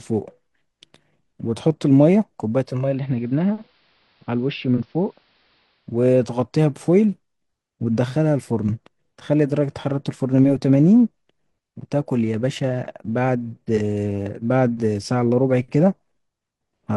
فوق وتحط المية كوباية المية اللي احنا جبناها على الوش من فوق وتغطيها بفويل وتدخلها الفرن تخلي درجة حرارة الفرن 180 وتاكل يا باشا بعد آه، بعد ساعة الا ربع كده